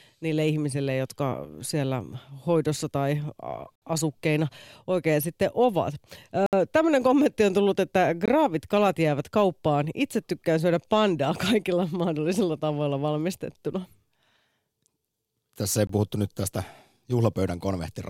niille ihmisille, jotka siellä hoidossa tai asukkeina oikein sitten ovat. Tämmöinen kommentti on tullut, että graavit kalat jäävät kauppaan. Itse tykkään syödä pandaa kaikilla mahdollisilla tavoilla valmistettuna. Tässä ei puhuttu nyt tästä juhlapöydän konvehtirasiasta,